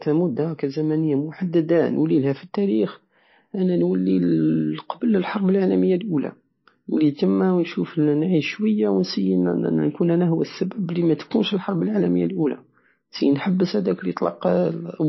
مدة هكا زمنية محددة نولليلها فالتاريخ انا نولي لقبل الحرب العالمية الاولى نولي تمة ونشوف ونعيش شوية ونسيي نن- نكون انا هو السبب لمتقومش الحرب العالمية الاولى نسيي نحبس هداك لي طلق